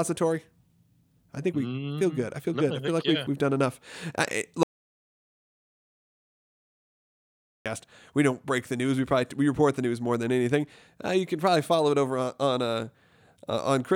repository? I think we mm, feel good. I feel good. I, I feel like yeah. we've, we've done enough. Uh, eh, look, podcast. We don't break the news. We probably we report the news more than anything. Uh, you can probably follow it over on on, uh, uh, on